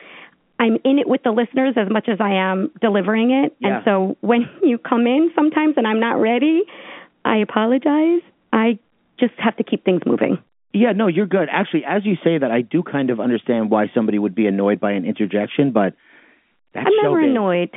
I'm in it with the listeners as much as I am delivering it. Yeah. And so when you come in sometimes and I'm not ready, I apologize. I just have to keep things moving. Yeah, no, you're good. Actually, as you say that, I do kind of understand why somebody would be annoyed by an interjection, but that's I'm never annoyed,